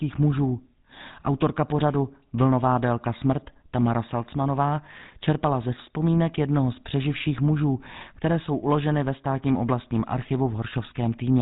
mužů. Autorka pořadu Vlnová délka smrt Tamara Salcmanová čerpala ze vzpomínek jednoho z přeživších mužů, které jsou uloženy ve státním oblastním archivu v Horšovském týně.